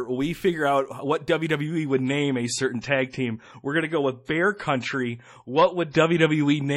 we figure out what WWE would name a certain tag team. We're going to go with Bear Country. What would WWE